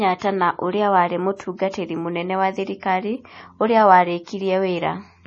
Kenyatta na ũrĩa warĩ mũtungatĩri mũnene wa thirikari. Ũrĩa warĩkirie wĩra.